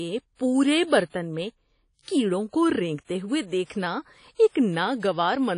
کے پورے برتن میں کیڑوں کو رینگتے ہوئے دیکھنا ایک ناگوار